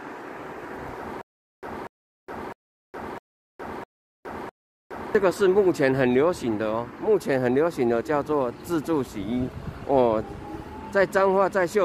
这个是目前很流行的哦，目前很流行的叫做自助洗衣。哦，在彰化，在秀